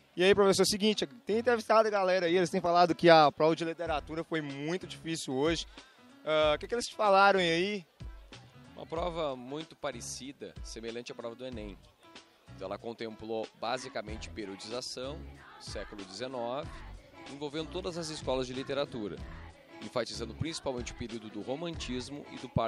E aí, professor, seguinte, tem entrevistado a galera aí, eles têm falado que a prova de literatura foi muito difícil hoje. Ah, o que, que eles te falaram aí? Uma prova muito parecida, semelhante à prova do Enem. Então ela contemplou basicamente periodização, século XIX, envolvendo todas as escolas de literatura, enfatizando principalmente o período do romantismo e do